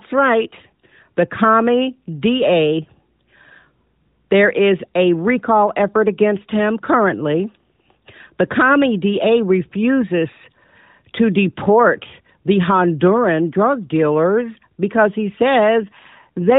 right, the commie DA there is a recall effort against him currently. The commie DA refuses to deport the Honduran drug dealers because he says they